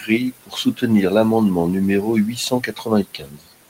pour soutenir l’amendement numéro huit cent quatre-vingt-quinze.